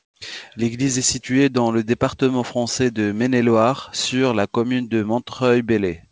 L'église est située dans le département français de Maine-et-Loire, sur la commune de Montreuil-Bellay.